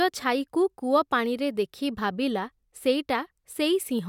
ଛାଇକୁ କୂଅପାଣିରେ ଦେଖି ଭାବିଲା, ସେଇଟା ସେଇ ସିଂହ ।